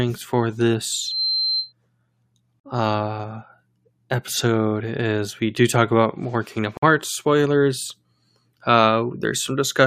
warnings for this uh, episode is we do talk about more Kingdom Hearts spoilers. Uh, there's some discussion